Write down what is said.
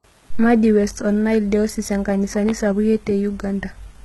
Madi o West Nile diocese nkanisani sapuki te Uganda